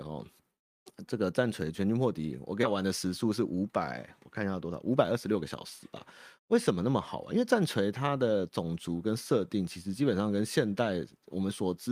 哈，这个战锤全军破敌，我可玩的时速是五百，我看一下多少，五百二十六个小时吧。为什么那么好玩？因为战锤它的种族跟设定其实基本上跟现代我们所知